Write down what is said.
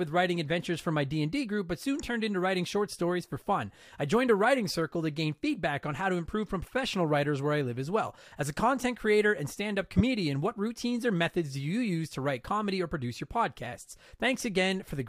with writing adventures for my D&D group, but soon turned into writing short stories for fun. I joined a writing circle to gain feedback on how to improve from professional writers where I live as well. As a content creator and stand-up comedian, what routines or methods do you use to write comedy or produce your podcasts? Thanks again for the